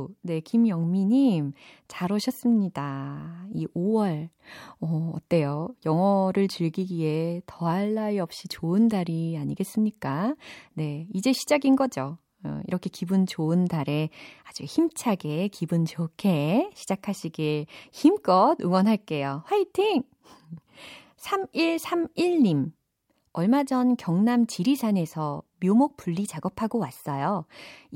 네, 김영미님, 잘 오셨습니다. 이 5월, 어, 어때요? 영어를 즐기기에 더할 나위 없이 좋은 달이 아니겠습니까? 네, 이제 시작인 거죠. 어, 이렇게 기분 좋은 달에 아주 힘차게, 기분 좋게 시작하시길 힘껏 응원할게요. 화이팅! 3131님. 얼마 전 경남 지리산에서 묘목 분리 작업하고 왔어요.